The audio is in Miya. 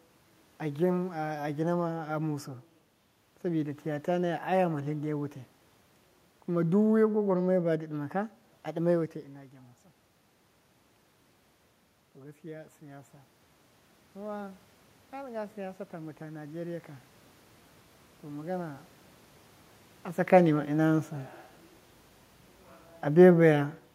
a gim a ginama ghamusi sabida tiyata naya ai ghamatlin nde wutai kuma du wuya gwagwarmaya badɨ ɗɨma ka a ɗɨme wutai ɨna gyamusi, to gaskiya siyasa, kuma ka ɗinga ndu siyasa tama ta nigeria ka, to magana, a tsakaniwan ina ghinsi a bebaya